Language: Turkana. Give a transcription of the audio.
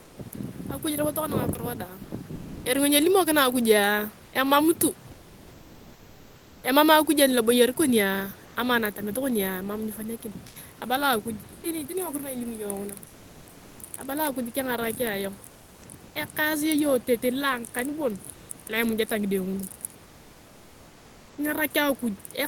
akuj robo tokona ngakiro daang eringa nyelimokina akujaa emam tu, emam akuj aloboyeer koniaa ama anatamet konia mom nifanyakin, abala ayong akuj iteni teni ngakiro na ilem iyong ng’uni abala ayong akuj kengarak ayong ekaas yeyote tani loa ngakan bon loa imejeta ngide ngulu, kingarak ayong